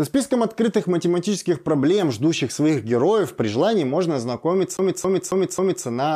списком открытых математических проблем, ждущих своих героев, при желании можно ознакомиться на